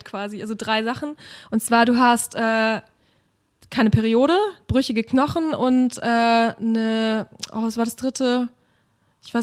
quasi, also drei Sachen. Und zwar, du hast äh, keine Periode, brüchige Knochen und äh, eine, oh, was war das dritte? Ich weiß